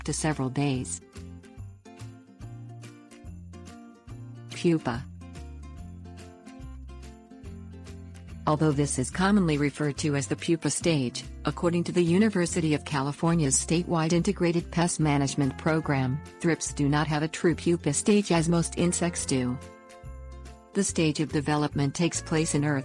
to several days. Pupa although this is commonly referred to as the pupa stage, according to the University of California's statewide integrated pest management program, thrips do not have a true pupa stage as most insects do. The stage of development takes place in earth